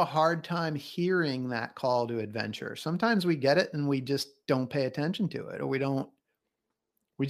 a hard time hearing that call to adventure. Sometimes we get it and we just don't pay attention to it or we don't we